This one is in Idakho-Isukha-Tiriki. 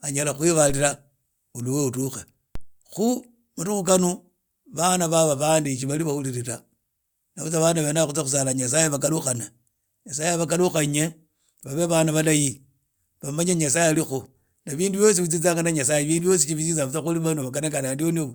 anayala khukhuibalila oluhe odukhe khu madukhu khano bana baba bandi tsi bahula ta na butsa khusala nyasaye bana aba na bakhalukhane, nyasaye abakhalukhanye babee bana balahi bamanye nyasaye alikhu na bindu byotsi bitsitsanga na nyasaye bindi byosi tsibitsitsanga tsa tsa bandu bakhanakhanya ndionyo